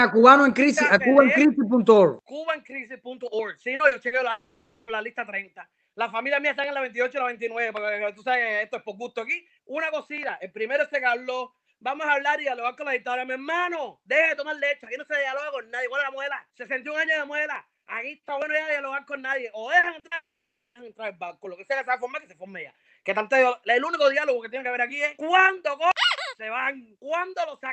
a cubano en crisis, a cubancrisis.org. Eh. Cubancrisis.org. Si no, yo chequeo la la lista 30. La familia mía está en la 28 y la 29, porque tú sabes, esto es por gusto aquí. Una cosita, el primero se Carlos, Vamos a hablar y dialogar con la dictadura. Mi hermano, deja de tomar leche. Aquí no se dialoga con nadie. ¿Cuál es la muela? 61 años de muela. Aquí está bueno ya dialogar con nadie. O dejan entrar dejan entrar el barco. Lo que sea que se forma, que se forme ya. Que tanto El único diálogo que tiene que haber aquí es cuándo se van, cuándo lo